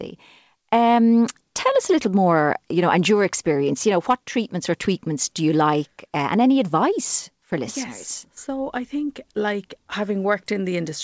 Um, tell us a little more, you know, and your experience. You know, what treatments or treatments do you like uh, and any advice for listeners? Yes. So I think, like, having worked in the industry,